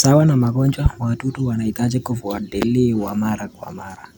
Sawa na magonjwa, wadudu wanahitaji kufuatiliwa mara kwa mara.